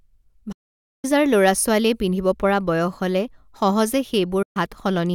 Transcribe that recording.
ভতিজাৰ লৰা ছোৱালীয়ে পিন্ধিব পৰা বয়স হলে সহজে সেইবোৰ হাত সলনি